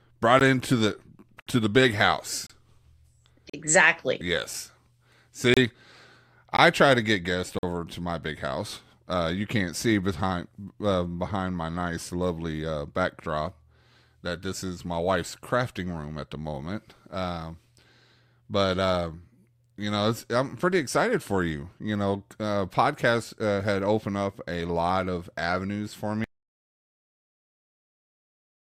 brought into the to the big house. Exactly. Yes. See, I try to get guests over to my big house. Uh, you can't see behind uh, behind my nice, lovely uh, backdrop that this is my wife's crafting room at the moment. Um, but um, you know, I'm pretty excited for you. You know, uh, podcasts uh, had opened up a lot of avenues for me interesting